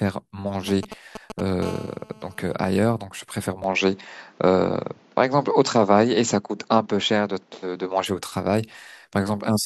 manger euh, donc euh, ailleurs, donc je préfère manger euh, par exemple au travail et ça coûte un peu cher de te- de manger au travail. Par exemple, un